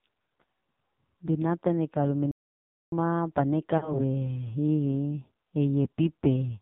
Binatange kali menurut kang paneka aue hihi eye pipe.